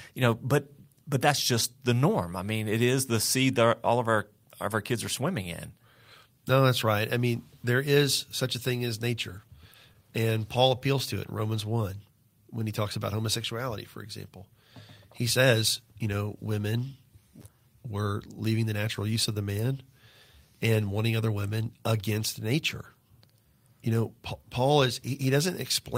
you know. But but that's just the norm. I mean, it is the sea that all of our all of our kids are swimming in. No, that's right. I mean, there is such a thing as nature, and Paul appeals to it in Romans one when he talks about homosexuality, for example. He says, you know, women were leaving the natural use of the man and wanting other women against nature you know, pa- Paul is, he, he doesn't explain